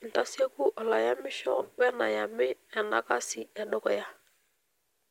untasieku olayamisho wenayamu ena kasi e dukuya.